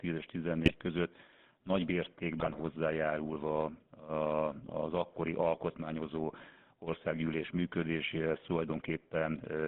és 2014 között, nagy mértékben hozzájárulva az akkori alkotmányozó országgyűlés működéséhez tulajdonképpen